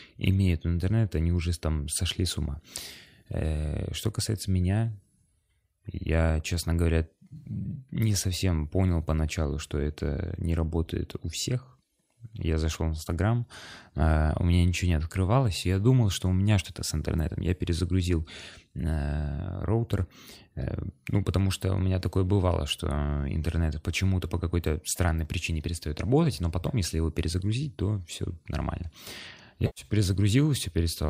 имеют интернет, они уже там сошли с ума. Э, что касается меня, я, честно говоря, не совсем понял поначалу, что это не работает у всех я зашел в Инстаграм, э, у меня ничего не открывалось, и я думал, что у меня что-то с интернетом. Я перезагрузил э, роутер, э, ну, потому что у меня такое бывало, что интернет почему-то по какой-то странной причине перестает работать, но потом, если его перезагрузить, то все нормально. Я перезагрузил, все перестало,